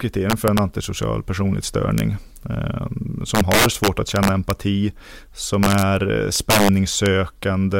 kriterierna för en antisocial personlighetsstörning. Eh, som har svårt att känna empati, som är eh, spänningssökande